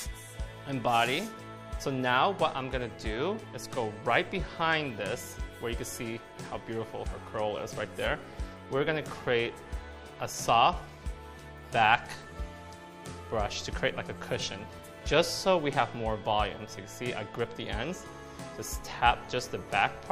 and body. So now what I'm gonna do is go right behind this where you can see how beautiful her curl is right there. We're gonna create a soft back brush to create like a cushion just so we have more volume. So you see I grip the ends, just tap just the back